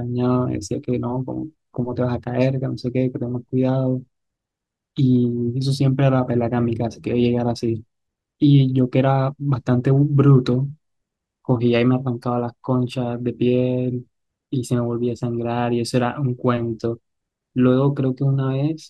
regañaba, me decía que no, cómo, cómo te vas a caer, que no sé qué, que tengas cuidado. Y eso siempre era la pelea acá en mi casa, que yo llegara así. Y yo que era bastante bu- bruto, cogía y me arrancaba las conchas de piel y se me volvía a sangrar y eso era un cuento. Luego creo que una vez,